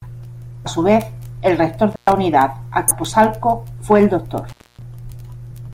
su vez, el Rector Unidad Azcapotzalco fue el Dr.